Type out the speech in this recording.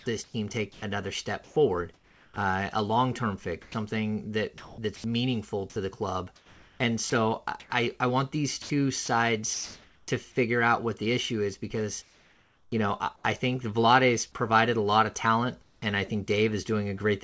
this team take another step forward, uh, a long term fix, something that that's meaningful to the club. And so I, I want these two sides to figure out what the issue is because, you know, I, I think the Vlades provided a lot of talent and I think Dave is doing a great